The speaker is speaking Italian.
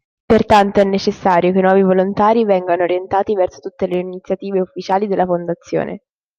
Pertanto, è necessario che i nuovi volontari vengano orientati verso tutte le iniziative ufficiali della fondazione.